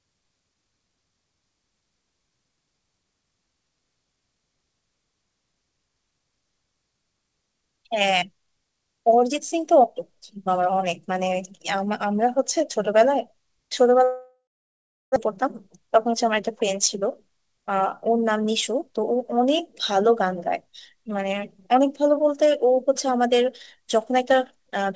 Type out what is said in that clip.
হ্যাঁ অরিজিৎ সিং তো আমার অনেক মানে আম- আমরা হচ্ছে ছোটবেলায় ছোটবেলায় পড়তাম তখন হচ্ছে আমার একটা ফ্রেন্ড ছিল আহ ওর নাম নিশু তো ও অনেক ভালো গান গায় মানে অনেক ভালো বলতে ও হচ্ছে আমাদের যখন একটা আহ,